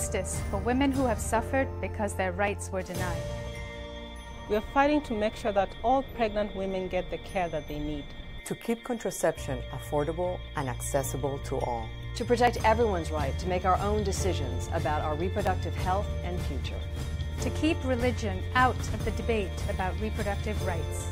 justice for women who have suffered because their rights were denied. We are fighting to make sure that all pregnant women get the care that they need. To keep contraception affordable and accessible to all. To protect everyone's right to make our own decisions about our reproductive health and future. To keep religion out of the debate about reproductive rights.